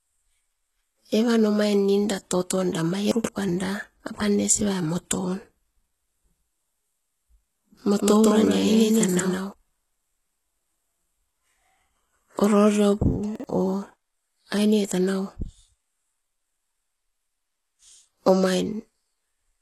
Evan ninda omain toton damairupan da apan nesivai moton, motoura nia aine tanau ororiopun or aine tanau omain